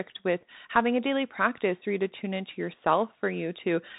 with having a daily practice for you to tune into yourself, for you to